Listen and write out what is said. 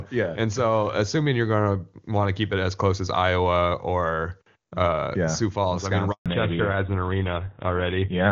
yeah. And so, assuming you're going to want to keep it as close as Iowa or uh, yeah. Sioux Falls. Wisconsin, I mean, Rochester maybe. has an arena already. Yeah.